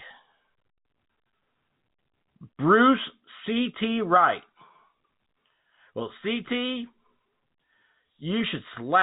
Bruce C.T. Wright. Well, C.T., you should slap